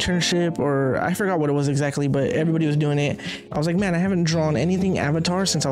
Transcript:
internship or I forgot what it was exactly, but everybody was doing it. I was like, man, I haven't drawn anything Avatar since I